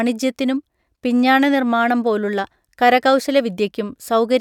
വാണിജ്യത്തിനും (പിഞ്ഞാണനിര്‍മ്മാണം പോലുള്ള) കരകൗശല വിദ്യക്കും